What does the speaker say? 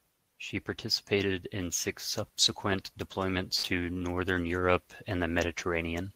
She participated in six subsequent deployments to Northern Europe and the Mediterranean.